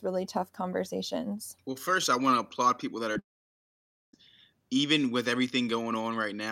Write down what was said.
really tough conversations? Well, first, I want to applaud people that are even with everything going on right now,